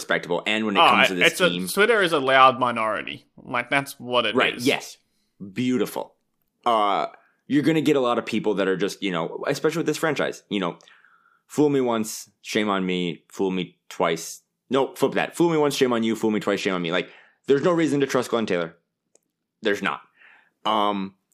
respectable. And when it oh, comes to this team, a, Twitter is a loud minority. Like that's what it right, is. Yes, beautiful. Uh, you're gonna get a lot of people that are just you know, especially with this franchise. You know, fool me once, shame on me. Fool me twice. No, flip that. Fool me once, shame on you. Fool me twice, shame on me. Like there's no reason to trust Glenn Taylor. There's not. Um,